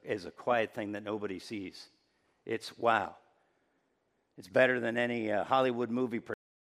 is a quiet thing that nobody sees. It's wow. It's better than any uh, Hollywood movie production